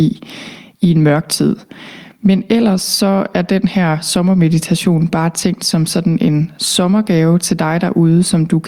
i en mørk tid. Men ellers så er den her sommermeditation bare tænkt som sådan en sommergave til dig derude, som du